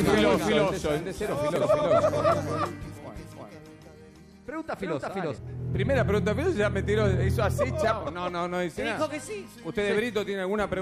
bisturí. muy filoso, cero filoso. Pregunta filosa, dale. Primera pregunta filosa, ya me tiró, hizo así, chapo. No, no, no dice dijo que sí. ¿Usted de Brito tiene alguna